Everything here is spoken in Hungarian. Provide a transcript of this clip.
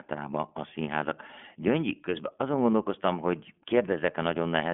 általában a színházak. Gyöngyi, közben azon gondolkoztam, hogy kérdezek-e nagyon nehezet,